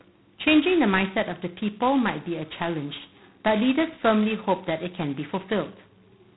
changing the mindset of the people might be a challenge but leaders firmly hope that it can be fulfilled